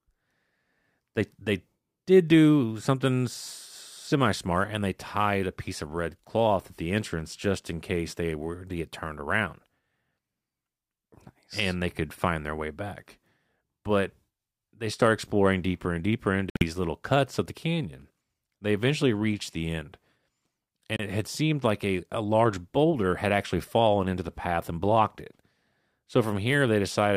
They they did do something semi smart and they tied a piece of red cloth at the entrance just in case they were to get turned around. Nice. And they could find their way back. But they start exploring deeper and deeper into these little cuts of the canyon. They eventually reach the end and it had seemed like a, a large boulder had actually fallen into the path and blocked it. So from here, they decided,